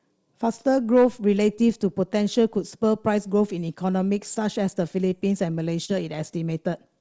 faster growth relative to potential could spur price growth in economies such as the Philippines and Malaysia it estimated